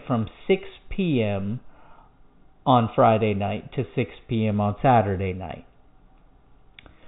from 6 p.m. on Friday night to 6 p.m. on Saturday night.